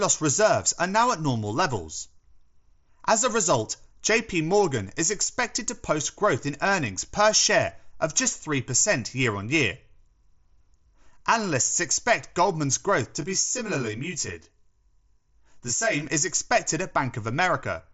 loss reserves are now at normal levels. As a result, JP Morgan is expected to post growth in earnings per share of just 3% year on year Analysts expect Goldman's growth to be similarly muted. The same is expected at Bank of America,